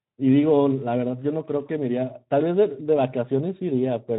Y digo, la verdad, yo no creo que me iría, tal vez de, de vacaciones iría, pero